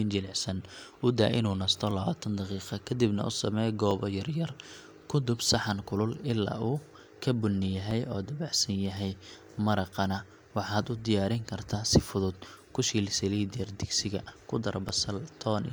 jilicsan. U daa inuu nasto lawatan daqiiqo, kadibna u samee goobo yaryar. Ku dub saxan kulul ilaa uu ka bunniyahay oo dabacsan yahay. Maraqana waxaad u diyaarin kartaa si fudud. Ku shiil saliid yar digsiga, ku dar basal, toon,